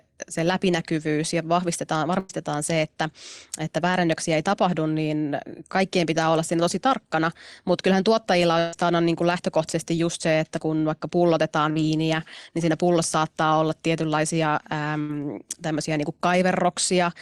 se läpinäkyvyys ja vahvistetaan, varmistetaan se, että, että väärännöksiä ei tapahdu, niin kaikkien pitää olla siinä tosi tarkkana. Mutta kyllähän tuottajilla oikeastaan on niin kuin lähtökohtaisesti just se, että kun vaikka pullotetaan viiniä, niin siinä pullossa saattaa olla tietynlaisia äm, tämmöisiä niin kuin kaiverroksia.